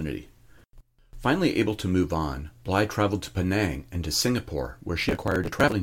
Finally able to move on, Bly traveled to Penang and to Singapore, where she acquired a traveling